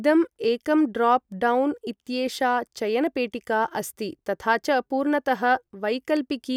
इदम् एकं drop down इत्येषा चयनपेटिका अस्ति तथा च पूर्णतः वैकल्पिकी